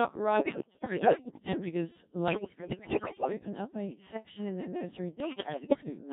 arriving every week, and Bigger's latest news is they've opened up a section in their nursery dedicated to